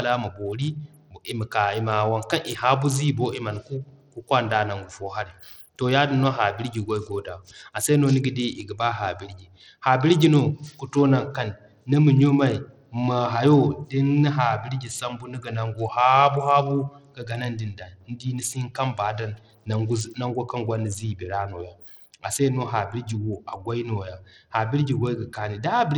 kala ama boori. Ima ka ima waŋ kaŋ i haabu i man ku ka konda nangu fo haray. To yaadin no haabirji goy goo da. A se no niga di i ga ba haabirji. Haabirji no kato naŋ kaŋ nima ɲumay ma hayo din na haabirji sambu niga nango haabu haabu ka ganandin da. Nidi ni sin kiŋ kamba dan nangu nango kaŋ gonda ziibi ra nooya. A se no haabirji wo a goy nooya. Haabirji goy ga kaanu. Da Haabirji